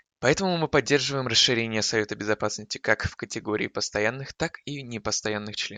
Поэтому мы поддерживаем расширение Совета Безопасности как в категории постоянных, так и непостоянных